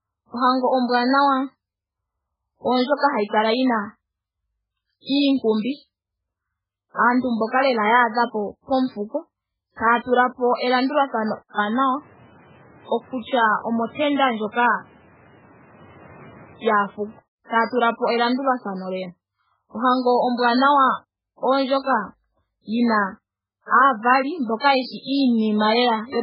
Ohango ombwaanawa oondjoka hayi kala yina iinkumbi. aantu lela mboka yaadhapo pomufuko. taya tulapo elandulathano ewanawa okutya omotenda ndjoka yaafuko. taya tulapo elandulathano lela. Ohango ombwaanawa oondjoka yina aavali mboka yeshi iinima lela